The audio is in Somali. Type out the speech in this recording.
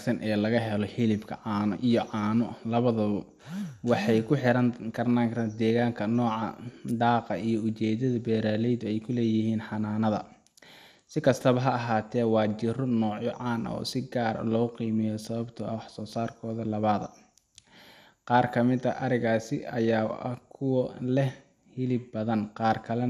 ee laga helo hilibka iyo caano lawaduba waxa kuxoran dheganka noca dhaaqa iyo ujeedada beraleyda ay kuleyihin xananada sikastaba ha ahate wa jiro nocyo can ah sigar ah loo qiimeyo sababto ah wax sosarkoda lawada qaar kamid ah arigasi aya ah kuwo leh hilib badan qaar kalana